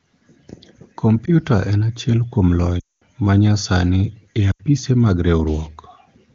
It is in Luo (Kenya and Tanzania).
komputa en achiel kuom lony ma nya sani e apise mag riwruok